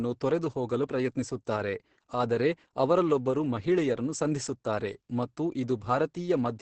ತೊರೆದು ಹೋಗಲು ಪ್ರಯತ್ನಿಸುತ್ತಾರೆ, ಆದರೆ ಅವರಲ್ಲೊಬ್ಬರು ಮಹಿಳೆಯರನ್ನು ಸಂಧಿಸುತ್ತಾರೆ, ಮತ್ತು ಇದು ಭಾರತೀಯ